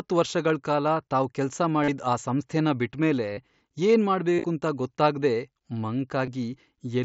ವರ್ಷಗಳ್ ಕಾಲ ತಾವ್ ಕೆಲ್ಸ ಮಾಡಿದ್ ಆ ಸಂಸ್ಥೆನ ಬಿಟ್ಮೇಲೆ, ಏನ್ಮಾಡ್ಬೇಕೂಂತ ಗೊತ್ತಾಗ್ದೇ ಮಂಕಾಗಿ